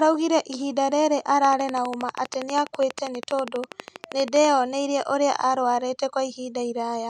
Araugire ihinda rĩrĩ ararĩ na ũma atĩ nĩakuite nĩ tondũ , nĩndeyoneire ũrĩa arwarĩte kwa ihinda iraya